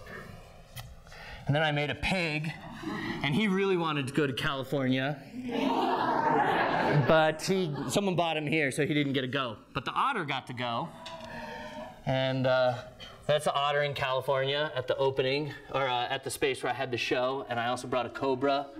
And then I made a pig, and he really wanted to go to California but he, someone bought him here, so he didn't get to go. But the otter got to go. And uh, that's the otter in California at the opening, or uh, at the space where I had the show. And I also brought a cobra.